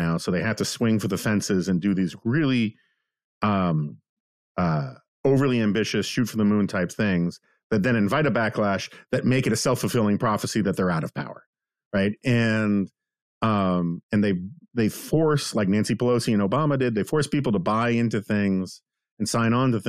now. So they have to swing for the fences and do these really um, uh, overly ambitious, shoot for the moon type things that then invite a backlash that make it a self fulfilling prophecy that they're out of power, right? And um, and they they force like Nancy Pelosi and Obama did. They force people to buy into things and sign on to